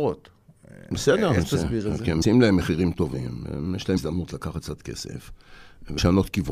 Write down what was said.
נמכרות. בסדר, איך תסביר את זה? כי הם מציעים להם מחירים טובים, יש להם הזדמנות לקחת קצת כסף ולשנות